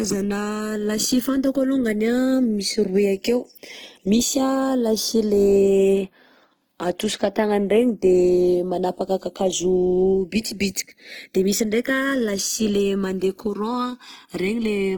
Karazana lasy fantako alongany a misy roy akeo: misy a lasy le atosika tagnana regny de manapaka kakazo bitibitika, de misy ndreka lasy le mandeha courant regny le